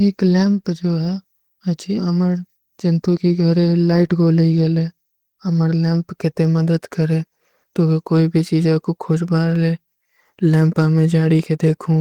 ଏକ ଲେମ୍ପ ଜୋ ହୈ, ଅଚ୍ଛୀ, ଅମର ଚଂତୁ କୀ ଗହରେ ଲାଇଟ କୋ ଲେଗେ ଲେ, ଅମର ଲେମ୍ପ କେ ତେ ମଦଦ କରେ, ତୋ କୋଈ ଭୀ ଚୀଜା କୋ ଖୁଜବାର ଲେ, ଲେମ୍ପ ଆମେଂ ଜାଡୀ କେ ଦେଖୂଂ